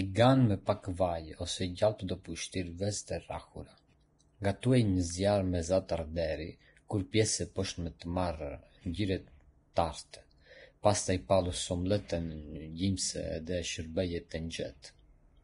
tigan me pak vaj ose gjalpë, dopu shtir vezët e rrahura. Gatuaj në zjarr mesatar deri kur pjesa e poshtme të marrë ngjyrë të artë, pastaj palos omëletën në gjysmë dhe shërbeje të nxehtë.